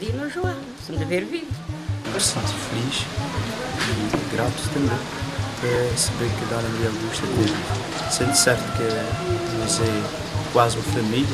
e não jogar, sem dever vivo. Bastante feliz e grato também para saber que Dona Maria gosta dele, Sendo certo que nós é quase uma família,